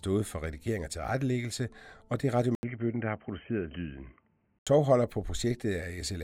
stået for redigering og tilrettelæggelse, og det er Radio Mælkebøtten, der har produceret lyden. Togholder på projektet er SLR